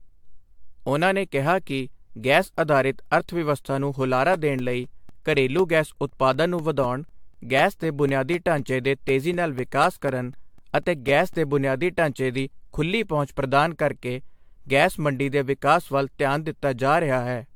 ਉਨ੍ਹਾਂ ਨੇ ਕਿਹਾ ਕਿ ਗੈਸ ਅਧਾਰਿਤ ਅਰਥਵਿਵਸਥਾ ਨੂੰ ਹੁਲਾਰਾ ਦੇਣ ਲਈ, ਘਰੇਲੂ ਗੈਸ ਉਤਪਾਦਨ ਨੂੰ ਵਧਾਉਣ, ਗੈਸ ਦੇ ਬੁਨਿਆਦੀ ਢਾਂਚੇ ਦੇ ਤੇਜ਼ੀ ਨਾਲ ਵਿਕਾਸ ਕਰਨ ਅਤੇ ਗੈਸ ਦੇ ਬੁਨਿਆਦੀ ਢਾਂਚੇ ਦੀ ਖੁੱਲ੍ਹੀ ਪਹੁੰਚ ਪ੍ਰਦਾਨ ਕਰਕੇ ਗੈਸ ਮੰਡੀ ਦੇ ਵਿਕਾਸ ਵੱਲ ਧਿਆਨ ਦਿੱਤਾ ਜਾ ਰਿਹਾ ਹੈ।